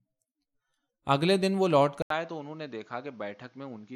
اگلے دن وہ لوٹ کر آئے تو انہوں نے دیکھا کہ بیٹھک میں ان کی